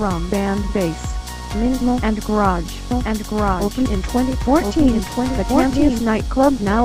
drum band bass, minimal and garage opened in 2014, the Catandia's nightclub now